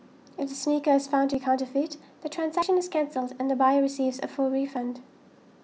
if the sneaker is found to be counterfeit the transaction is cancelled and the buyer receives a full refund